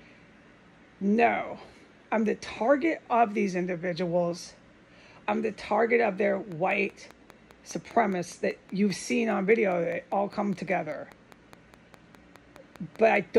No, I'm the target of these individuals. I'm the target of their white supremacists that you've seen on video. They all come together. But I